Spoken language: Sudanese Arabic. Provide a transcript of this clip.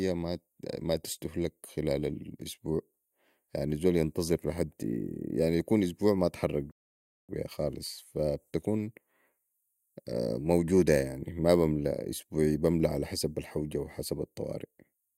ما تستهلك خلال الا اسبوع يعني الزول ينتظر لحدي يعني يكون اسبوع ما اتحرك بيها خالص فا بتكون موجودة يعني مابملي اسبوعيا بملي حسب الحوجه وحسب الطواري